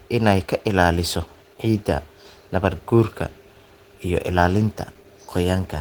inay ka ilaaliso ciidda nabaadguurka iyo ilaalinta qoyaanka.